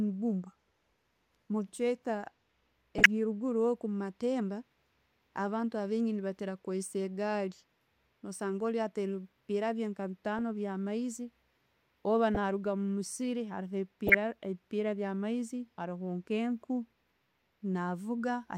emigugu. Mubichwweka ebyo ruguru rundi mumatemba, abantu abaingi nebakira kukosesa egaali. No'sanga oli ateire ebipiira bye ebyamaizi orba na ruga omumusiiri ateireho ebipiira e'bya ebyamaizi, haroho nke'nku avuuga